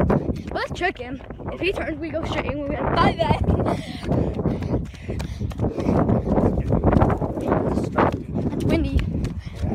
Let's trick him. If he turns, we go straight and we're gonna buy that.